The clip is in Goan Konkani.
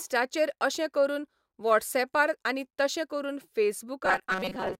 इनस्टाचेर अशें करुन वॉटसऍपार आनी तशें करून फेसबुकार आमी घालतात